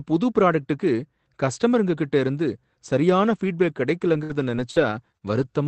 புது ப்ராடக்டுக்கு கஸ்டமருங்ககிட்டருந்து சரியான ஃபீட்பேக் கிடைக்கலங்கறத நெனச்சா வருத்தமா